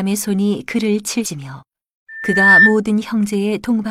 손이 그를 칠지며 그가 모든 형제의